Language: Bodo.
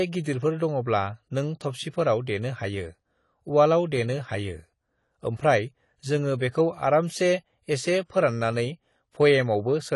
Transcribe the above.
गिदिरफोर दङब्ला नों थबसिफोराव देनो हायो, उवालाव देनो हायो। ओमफ्राय जोङो बेखौ आरामसे एसे फोराननानै भयेमावबो